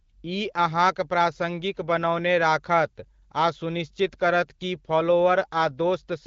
ई अहाँक प्रासङ्गिक बनओने राखत आ सुनिश्चित करत कि फॉलोअर आ दोस्तसभ